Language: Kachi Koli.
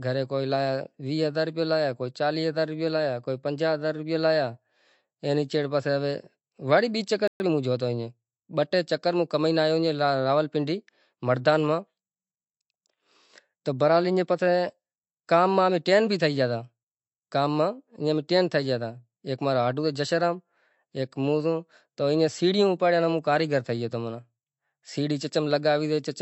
مطلب ورت وغیرا کھولے سے بھوجن وغیرہ کرے سے ائیں بیزوں تو آنپڑے ہومیں آوی سے مطلب جھڈو تھے گیو مچلب حیدرٓباد تھے گیو مطلب شہراں میں آوے سے ہوموں، تو بس ایئاں